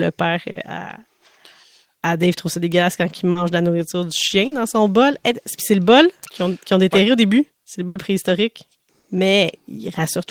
le père euh, à, à, Dave trouve ça dégueulasse quand il mange de la nourriture du chien dans son bol. c'est le bol qui ont, qui ont, déterré au début, c'est le bol préhistorique. Mais rassure-toi,